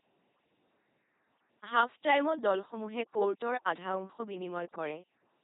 Half টাইমত দলসমূহে ক'ৰ্টৰ আধা অংশ বিনিময় কৰে।